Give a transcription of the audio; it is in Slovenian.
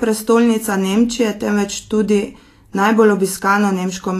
prestolnica Nemčije, temveč tudi najbolj obiskano nemško